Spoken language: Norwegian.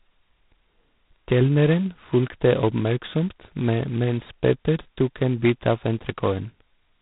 Kelneren fulgte oppmerksomt med mens Pepper tok en bit av entrecôten.